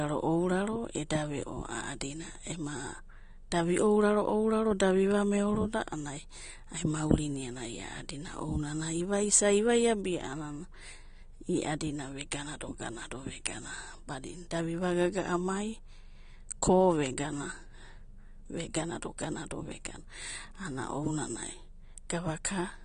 ema da vi'ouraro, da viva meoroda a'anana ai a'adina maurina ai a'adina, ana ounanai, ivaisa ivaiabi a'anana ei'adina veganado ganado vegana badinana da viva gaga'amai ko veganado Ganado ounanai gavaka